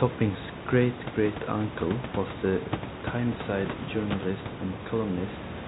Topping's great-great-uncle was the Tyneside journalist and columnist